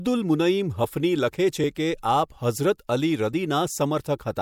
Abdul Munim Hafni લખે છે કે આપ હઝરત અલી રદિ.ના સમર્થક હતા.